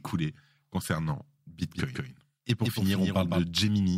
écoulée concernant Bitcoin. Et pour finir, on parle de Gemini